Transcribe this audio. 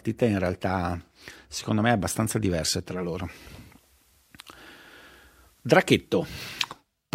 partite in realtà secondo me abbastanza diverse tra loro. Drachetto,